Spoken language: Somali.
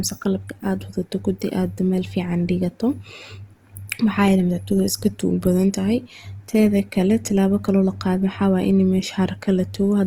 masah qalabka adawatid kudi ad mal fican digtoh, maxa yale matatuda way iska tug baadantahay tadi kle labkale maxa waya ina masha xarka la tago